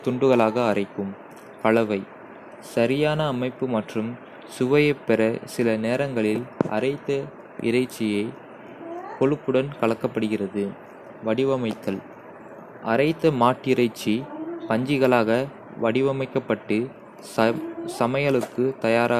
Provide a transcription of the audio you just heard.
துண்டுகளாக அரைக்கும். கலவை: சரியான அமைப்பு மற்றும் சுவையைப் பெற சில நேரங்களில் அரைத்த இறைச்சி கொழுப்புடன் கலக்கப்படுகிறது. வடிவமைத்தல். அரைத்த மாட்டிறைச்சி பஜ்ஜிகளாக வடிவமைக்கப்பட்டு, சமையலுக்குத் தயாராக